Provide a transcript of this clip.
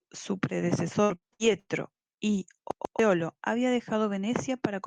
Su predecesor Pietro I Orseolo había dejado Venecia para